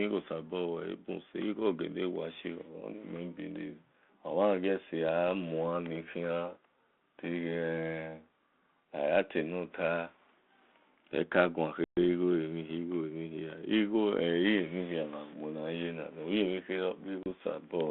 ole buse igho gele wa shie oghon-ghon mu believe, omhan just amuan oni we igho oje emhin hia, obhie athin khere igho sabolu.